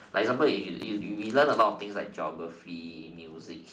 like for example you you we learn a lot of things like geography music